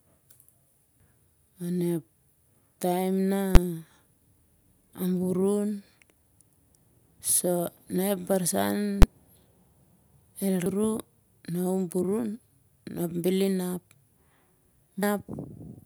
on ep taem nah aburun. Na ep barsan e sur uh na uh burun inap